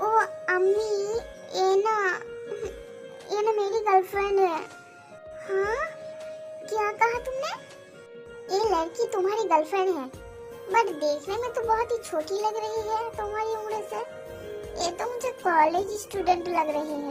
ओ अम्मी ये ना ये ना मेरी गर्लफ्रेंड है हाँ क्या कहा तुमने ये लड़की तुम्हारी गर्लफ्रेंड है बट देखने में तो बहुत ही छोटी लग रही है तुम्हारी उम्र से ये तो मुझे कॉलेज स्टूडेंट लग रही